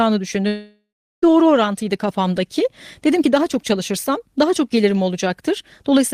düşündüm. doğru orantıydı kafamdaki. Dedim ki daha çok çalışırsam daha çok gelirim olacaktır. Dolayısıyla